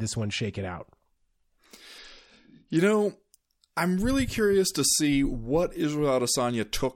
this one shaking out? You know, I'm really curious to see what Israel Adesanya took